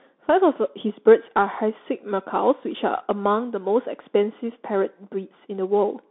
five of his birds are hyacinth macaws which are among the most expensive parrot breeds in the world